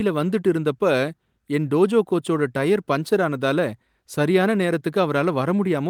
வந்துட்டு இருந்தப்ப என் டோஜோ கோச்சோட டயர் பஞ்சர் ஆனதால சரியான நேரத்துக்கு அவரால வர முடியாம